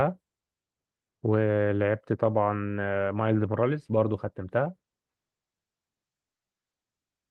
ولعبت طبعا آه، مايلز موراليس برضو ختمتها